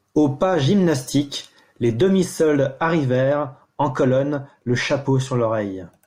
Au pas gymnastique, les demi-soldes arrivèrent, en colonne, le chapeau sur l'oreille.